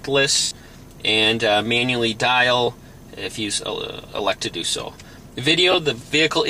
list and uh, manually dial if you uh, elect to do so. Video, the vehicle